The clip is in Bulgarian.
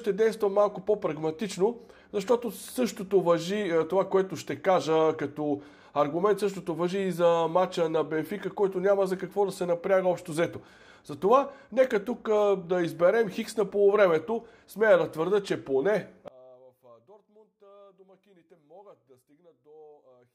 ще действам малко по-прагматично, защото същото въжи е, това, което ще кажа като аргумент, същото въжи и за мача на Бенфика, който няма за какво да се напряга общо взето. Затова нека тук е, да изберем Хикс на полувремето. Смея да твърда, че поне е, в Дортмунд домакините могат да стигнат до